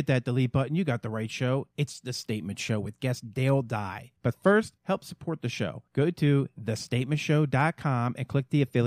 that delete button. You got the right show. It's The Statement Show with guest Dale Dye. But first, help support the show. Go to thestatementshow.com and click the affiliate